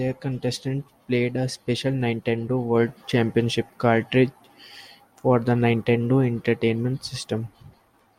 There, contestants played a special Nintendo World Championships cartridge for the Nintendo Entertainment System.